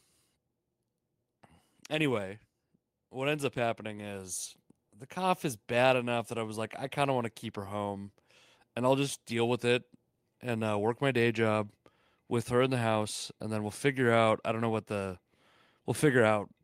anyway, what ends up happening is the cough is bad enough that I was like, I kind of want to keep her home and I'll just deal with it and uh, work my day job with her in the house. And then we'll figure out, I don't know what the, we'll figure out,